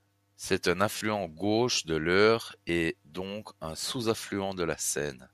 C'est un affluent gauche de l'Eure, et donc un sous-affluent de la Seine.